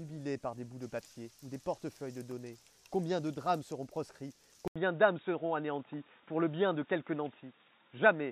omnubilés par des bouts de papier ou des portefeuilles de données Combien de drames seront proscrits Combien d'âmes seront anéanties pour le bien de quelques nantis Jamais,